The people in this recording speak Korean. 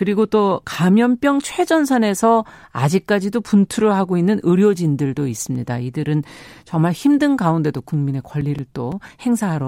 그리고 또 감염병 최전선에서 아직까지도 분투를 하고 있는 의료진들도 있습니다. 이들은 정말 힘든 가운데도 국민의 권리를 또 행사하러